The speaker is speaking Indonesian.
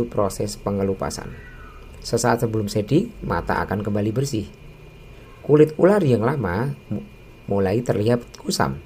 proses pengelupasan. Sesaat sebelum shedding, mata akan kembali bersih. Kulit ular yang lama mulai terlihat kusam.